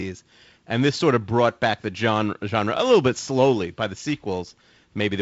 and this sort of brought back the genre, genre a little bit slowly by the sequels. Maybe there